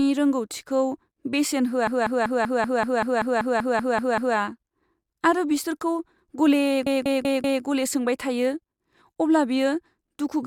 रोंग'थिखौ बेसेन होआ आरो बिसोरखौ गले गले सोंबाय थायो, अब्ला बियो दुखु